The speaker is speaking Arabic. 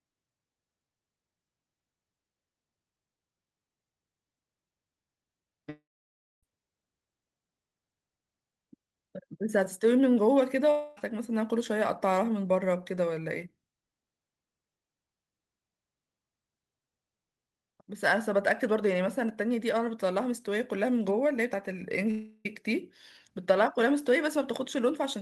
بس هتستوي من جوه كده هحتاج مثلا إن انا كل شويه اقطعها من بره وكده ولا ايه بس انا أصل بتاكد برضه يعني مثلا التانية دي اه، انا بطلعها مستويه كلها من جوه اللي هي بتاعت الانجليش كيك دي بتطلعها كلها مستويه بس ما بتاخدش اللون فعشان